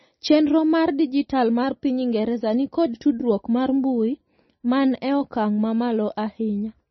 chenro mar dijital mar piny ingereza nikod tudruok mar mbui man e okang' mamalo ainya